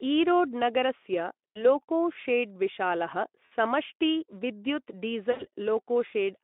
ईरोड् नगरस्य loco shed विशालः समष्टि विद्युत् डीसल् लोको शेड्